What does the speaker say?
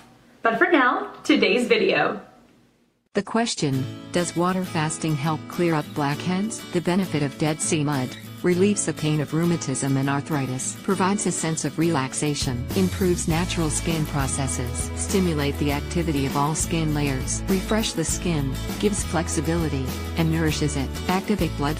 But for now, today's video. The question, does water fasting help clear up blackheads? The benefit of Dead Sea Mud relieves the pain of rheumatism and arthritis, provides a sense of relaxation, improves natural skin processes, stimulate the activity of all skin layers, refresh the skin, gives flexibility, and nourishes it, activate blood